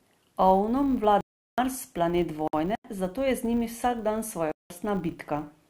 Ovnom vlada Mars, planet vojne, zato je z njimi vsak dan svojevrstna bitka.